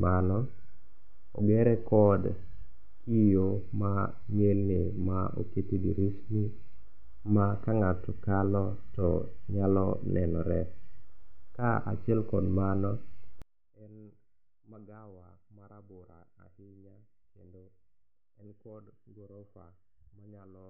mano, ogere kod kio manyilni ma oket e dirishni ma kang'ato kalo to nyalo nenore. Kaachiel kod mano en magawa marabora ahinya kendo en kod gorofa manyalo